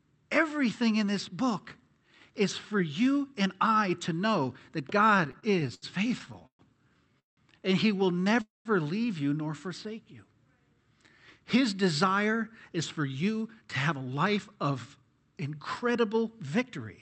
Everything in this book is for you and I to know that God is faithful and he will never leave you nor forsake you. His desire is for you to have a life of incredible victory.